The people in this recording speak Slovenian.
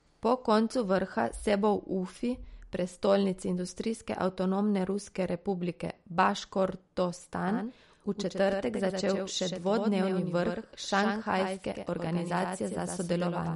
Po koncu vrha se bo v Ufi, prestolnici industrijske avtonomne ruske republike Baškortostan, v četrtek začel še dvodnevni vrh Šanghajske organizacije za sodelovanje.